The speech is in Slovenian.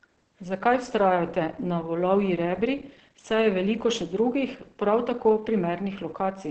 Zakaj vztrajate na Volovji rebri, saj je veliko še drugih, prav tako primernih lokacij?